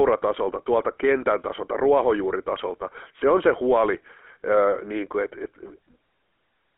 seuratasolta, tuolta kentän tasolta, ruohonjuuritasolta, se on se huoli, niin kuin, että, että